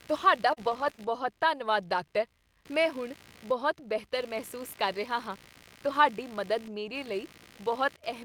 ਤੁਹਾਡਾ ਬਹੁਤ ਬਹੁਤ ਧੰਨਵਾਦ, ਡਾਕਟਰ! ਮੈਂ ਹੁਣ ਬਹੁਤ ਬਿਹਤਰ ਮਹਿਸੂਸ ਕਰ ਰਿਹਾ ਹਾਂ ਤੁਹਾਡੀ ਮਦਦ ਮੇਰੇ ਲਈ ਬਹੁਤ